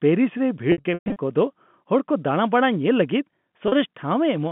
Paris ᱨᱮ ᱵᱷᱤᱲ ᱠᱮᱯᱷᱮ ᱠᱚᱫᱚ ᱦᱚᱲ ᱠᱚ ᱫᱟᱬᱟ ᱵᱟᱲᱟᱭ ᱧᱮᱞ ᱞᱟᱹᱜᱤᱫ ᱥᱚᱨᱮᱥ ᱴᱷᱟᱶᱮ ᱮᱢᱚᱜᱼᱟ